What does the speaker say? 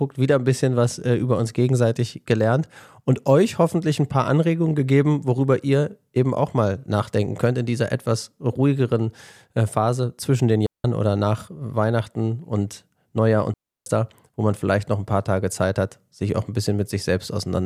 wieder ein bisschen was äh, über uns gegenseitig gelernt und euch hoffentlich ein paar Anregungen gegeben, worüber ihr eben auch mal nachdenken könnt in dieser etwas ruhigeren äh, Phase zwischen den Jahren oder nach Weihnachten und Neujahr und Silvester, wo man vielleicht noch ein paar Tage Zeit hat, sich auch ein bisschen mit sich selbst